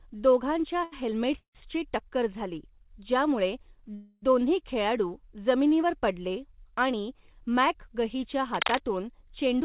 दोघांच्या हेल्मेट्सची टक्कर झाली, ज्यामूळे दोन्ही खेळाडू जमिनीवर पडले आणि मॅकगहीच्या हातातून चेंडू